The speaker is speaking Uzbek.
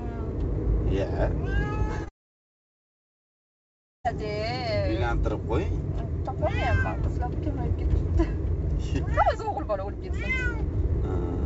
ya bo'ladi uylantirib qo'ying topolmayapman qizlar kamayib ketibdi hammasi o'g'il bola o'lib ketsin